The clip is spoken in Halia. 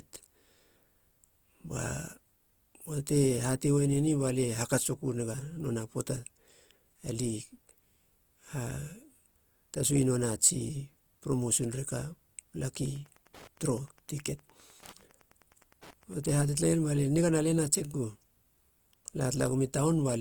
Ba poata ti hate uaiene ni ba lie hakats soku nega nonei a poata alie tasu nonei tsi promosin reka laki tro tiket. Poata te hatei talaien balia nigana, liena tsek gou. Latala gumi taun